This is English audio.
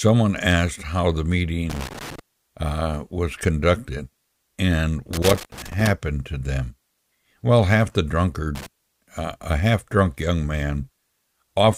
Someone asked how the meeting uh, was conducted and what happened to them. Well, half the drunkard, uh, a half drunk young man,